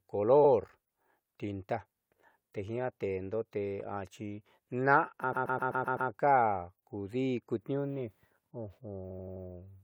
kolor tinta tejiaa te'endo te aaxi na'aka kudii kutniuuni